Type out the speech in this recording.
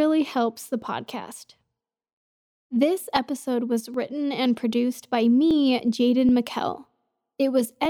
helps the podcast. This episode was written and produced by me, Jaden McKell. It was